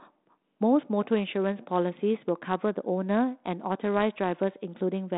most motor insurance policies will cover the owner and authorised drivers including